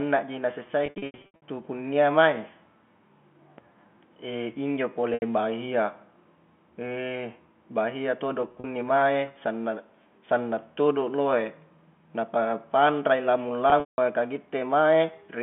sannaji nasessaiki tu kunnia mae, injo pole bahia, bahia todo kunne mae sanna-sanna todo lohe, napa panrai lamong-lamonga ka kitte mae ri